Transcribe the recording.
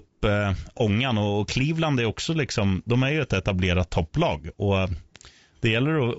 upp eh, ångan och Cleveland är också liksom, de är ju ett etablerat topplag och det gäller